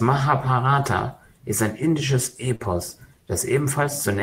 "Mahabharata" ist ein indisches Epos, das ebenfalls